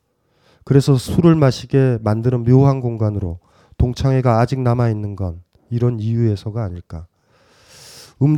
그래서 술을 마시게 만드는 묘한 공간으로 동창회가 아직 남아 있는 건 이런 이유에서가 아닐까.